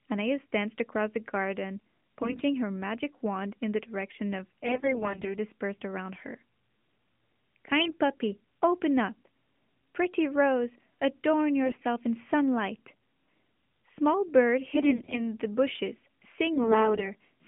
Anais danced across the garden, pointing her magic wand in the direction of every wonder dispersed around her. Kind puppy, open up! Pretty rose, adorn yourself in sunlight! Small bird hidden in the bushes, sing louder,